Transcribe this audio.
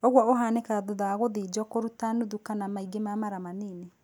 Ũguo ũhanĩkaga thutha wa gũthijo kũruta nuthu kana maingĩ ma mara manini.